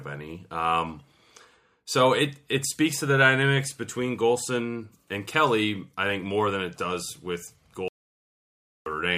of any. Um, so it it speaks to the dynamics between Golson and Kelly, I think more than it does with Notre